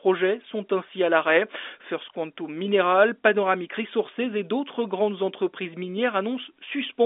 projets sont ainsi à l'arrêt. First Quantum Mineral, Panoramic Resources et d'autres grandes entreprises minières annoncent suspendre